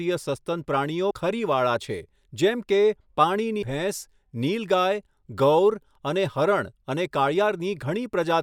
સસ્તન પ્રાણીઓ ખરીવાળા છે, જેમ કે પાણીની ભેંસ, નીલગાય, ગૌર અને હરણ અને કાળિયારની ઘણી